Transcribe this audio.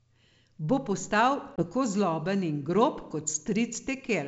Bo postal tako zloben in grob kot stric Tekel?